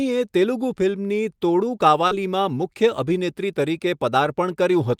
Telugu film ની તોડુ કાવાલીમાં મુખ્ય અભિનેત્રી તરીકે પર્દાપણ કર્યું